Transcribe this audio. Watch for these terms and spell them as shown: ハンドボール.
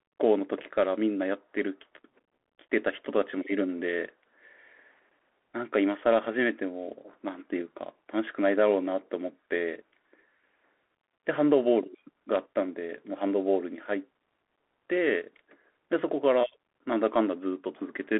校の時からみんなやってる、き来てた人たちもいるんで、なんか今更始めても、なんていうか、楽しくないだろうなと思って、で、ハンドボールがあったんで、もうハンドボールに入って、で、そこからなんだかんだずっと続けて